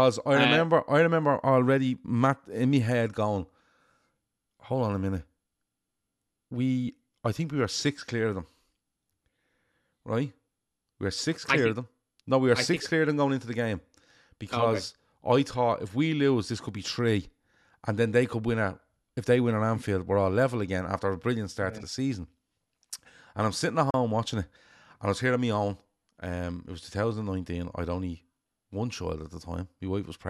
I uh, remember uh, I remember already Matt in my head going, "Hold on a minute, we I think we were six clear of them, right? We were six clear think, of them. No, we were I six think, clear of them going into the game because." Okay I thought if we lose, this could be three, and then they could win a. If they win at Anfield, we're all level again after a brilliant start yeah. to the season. And I'm sitting at home watching it, and I was here on my own. Um, it was 2019. I'd only one child at the time. My wife was